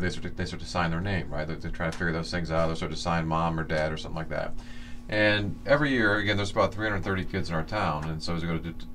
they start. to, they start to sign their name, right? They're, they're trying to figure those things out. They start to sign mom or dad or something like that. And every year, again, there's about 330 kids in our town, and so as we go to,